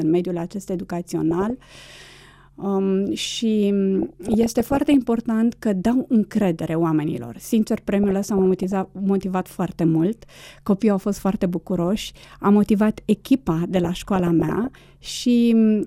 în mediul acesta educațional. Uh, Um, și este foarte important că dau încredere oamenilor. Sincer, premiul ăsta m-a motivat, motivat foarte mult, copiii au fost foarte bucuroși, a motivat echipa de la școala mea și